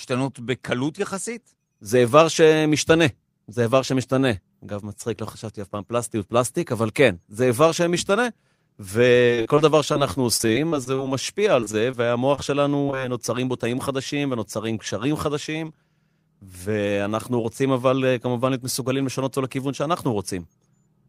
להשתנות בקלות יחסית? זה איבר שמשתנה. זה איבר שמשתנה. אגב, מצחיק, לא חשבתי אף פעם פלסטיות פלסטיק, אבל כן, זה איבר שמשתנה. וכל דבר שאנחנו עושים, אז הוא משפיע על זה, והמוח שלנו, אה, נוצרים בו תאים חדשים ונוצרים קשרים חדשים, ואנחנו רוצים אבל אה, כמובן להיות מסוגלים לשנות אותו לכיוון שאנחנו רוצים.